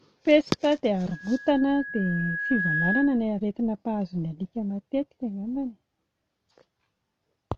Pesta, dia haromontana, dia fivalanana ny aretina mpahazo ny alika matetika angambany.